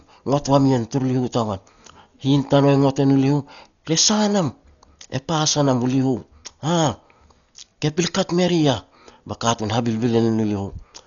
ngot wam i ien tur liho tagoan. Hihin tanou e ngot e no liho, "E sa nam", "e pas a nam u liho", "Aah, ke pel kat me ri yah". Ba katun e habilbilin e no liho.